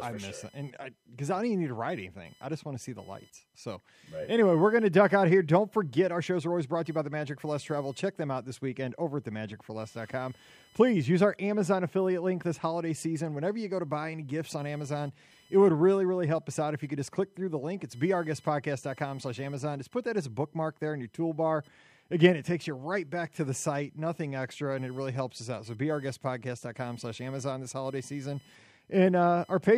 I miss sure. and because I, I don't even need to write anything. I just want to see the lights. So right. anyway, we're gonna duck out here. Don't forget our shows are always brought to you by the Magic for Less Travel. Check them out this weekend over at themagicforless.com. Please use our Amazon affiliate link this holiday season. Whenever you go to buy any gifts on Amazon, it would really, really help us out if you could just click through the link. It's beourguestpodcast.com slash Amazon. Just put that as a bookmark there in your toolbar. Again, it takes you right back to the site, nothing extra, and it really helps us out. So beourguestpodcast.com slash Amazon this holiday season and uh, our